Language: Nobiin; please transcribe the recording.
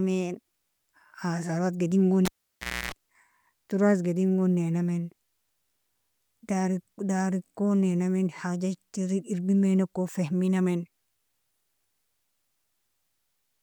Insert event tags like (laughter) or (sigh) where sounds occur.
jonami asarat, gadimgon torasgon ninamin, (hesitation) darikon ninamin haja ejir erbmaniko fihmi ninamin.